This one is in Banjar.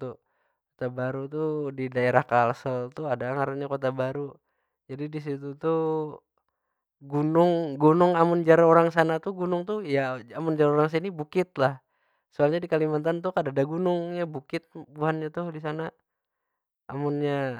tuh. Kota baru tuh di daerah kalsel tu ada ngarannya kota baru. Jadi di situ tu gunung gunung amun jar urang sana tu gunung tu ya jar urang sini bukit lah. Soalnya di kalimantan tu kadeda gunung, nya bukit buhannya tuh di sana. Amunnya,